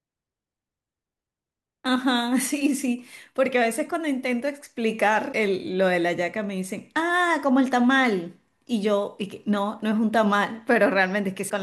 Ajá, sí, sí. Porque a veces cuando intento explicar el- lo de la yaca me dicen, ah, como el tamal. Y yo, y que, no, no es un tamal, pero realmente es que se con